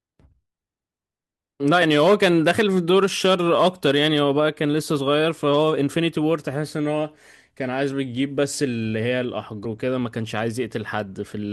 لا يعني هو كان داخل في دور الشر اكتر يعني هو بقى كان لسه صغير فهو انفينيتي وور تحس ان هو كان عايز بيجيب بس اللي هي الاحجار وكده ما كانش عايز يقتل حد في